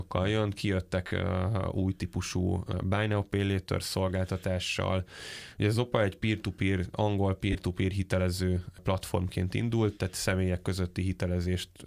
jön, kijöttek új típusú Buy Now Pay Later szolgáltatással. Ugye az OPA egy peer-to-peer, angol peer-to-peer hitelező platformként indult, tehát személyek közötti hitelezést